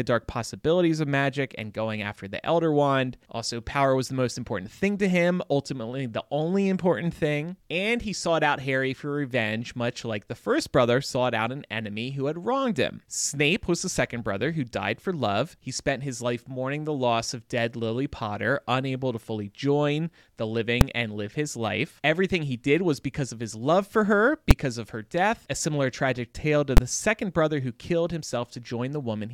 dark possibilities of magic and going after the Elder Wand. Also, power was the most important thing to him, ultimately, the only important thing. And he sought out Harry for revenge, much like the first brother sought out an enemy who had wronged him. Snape was the second brother who died for love. He spent his life mourning the loss of dead Lily Potter, unable to fully join the living and live his life. Everything he did was because of his love for her, because of her death, a similar tragic tale to the second brother who killed himself to join the woman